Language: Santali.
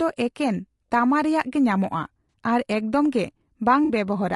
ᱮᱠᱮᱱ ᱛᱟᱢᱟ ᱨᱮᱭᱟᱜ ᱜᱮ ᱧᱟᱢᱚᱜᱼᱟ ᱟᱨ ᱮᱠᱫᱚᱢ ᱜᱮ ᱵᱟᱝ ᱵᱮᱣᱦᱟᱨᱚᱜᱼᱟ